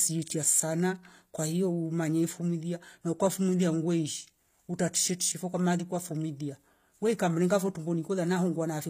weika mringa fo trumnbuni kolya na hongua naafe